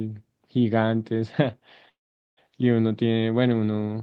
gigantes, y uno tiene, bueno, uno